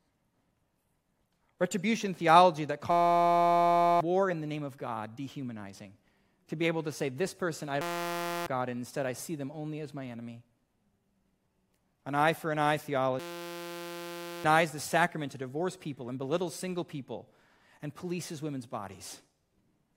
Retribution theology that war in the name of God, dehumanizing to be able to say, This person, I God, and instead I see them only as my enemy. An eye for an eye theology, denies the sacrament to divorce people and belittles single people and polices women's bodies.